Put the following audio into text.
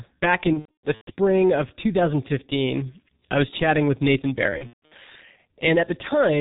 Back in the spring of 2015, I was chatting with Nathan Barry, and at the time,